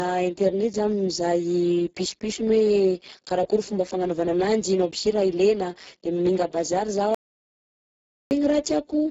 internet zaho mizaha pitsopitsony hoe karakory fomba fagnanovana ananjy, ino aby sy raha ilena, de minga a bazary zaho zegny raha tiako